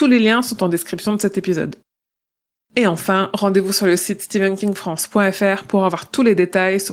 Tous les liens sont en description de cet épisode. Et enfin, rendez-vous sur le site stephenkingfrance.fr pour avoir tous les détails sur